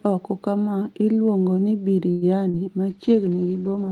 oko kama iluongoni biriani machiegni gi boma